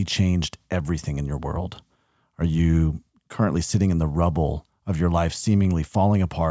changed everything in your world? Are you currently sitting in the rubble of your life, seemingly falling apart,